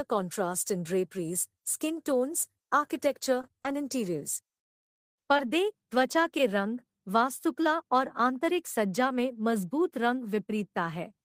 contrast in draperies, skin tones, architecture and interiors. पर्दे त्वचा के रंग वास्तुकला और आंतरिक सज्जा में मजबूत रंग विपरीतता है